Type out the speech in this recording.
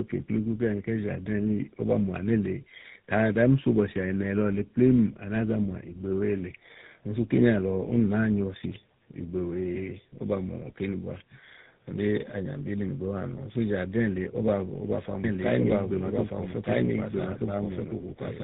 kè klúíklúí klúí anikɛ́ zãrdɛ̃ɛ̃ elíì ówó ba mùà nélèe. Ka à ɖàá mi so bɔ̀sìà ìnɛ lɔ lèe plémúù, à nàáa za mùà ìgbè wèe lèe úni sú kínì àlɔ únì nàáa nyo si ìgbè wèe ówó ba mù kéni búá úni ɖí ànyàmbílì nì gbòóma àni sú zàrɖɛ̃ɛ̃ lèe ówó ba mù ówó ba fà mù káyí ni ìgbè màaké bu kè ɔfɛ́ kòkòkò ása bàáa mù